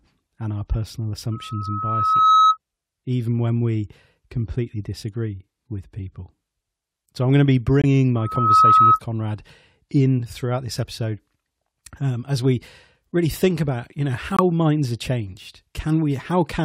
and our personal assumptions and biases, even when we completely disagree with people. So, I'm going to be bringing my conversation with Konrad in throughout this episode um, as we really think about you know how minds are changed can we how can